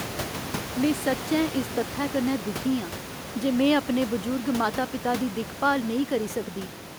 में सच्चैं इस तत्थै कन्नै दुखी आं जे में अपने बजुर्ग माता पिता दी दिक्ख भाल नेईं करी सकदी।